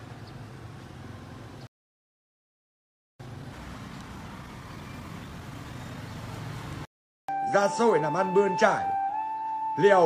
Ra sâu để làm ăn bươn trải Liều